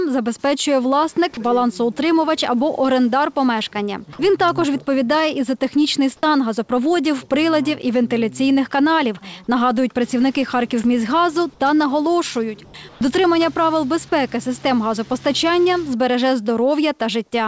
забезпечує власник, балансоутримувач або орендар помешкання. Він також відповідає і за технічний стан газопроводів, приладів і вентиляційних каналів. Нагадують працівники Харківміськгазу та наголошують, дотримання правил безпеки систем газопостачання збереже здоров'я та життя.